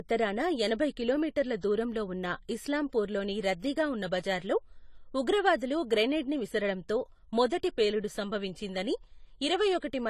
ఉత్తరాన ఎనభై కిలోమీటర్ల దూరంలో ఉన్న ఇస్లాంపూర్లోని రద్దీగా ఉన్న బజార్లో, ఉగ్రవాదులు గ్రెనేడ్ని విసరడంతో మొదటి పేలుడు సంభవించిందని, ఇరవై ఒకటి